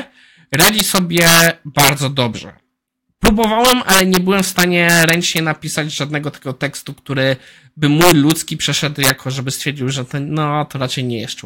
radzi sobie bardzo dobrze. Próbowałem, ale nie byłem w stanie ręcznie napisać żadnego tego tekstu, który by mój ludzki przeszedł jako, żeby stwierdził, że to, no, to raczej nie jest